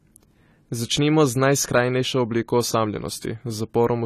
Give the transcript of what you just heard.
Začnimo z najskrajnejšo obliko osamljenosti, z zaporom